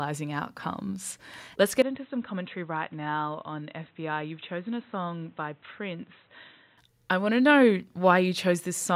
outcomes. Let's get into some commentary right now on FBI. You've chosen a song by Prince. I want to know why you chose this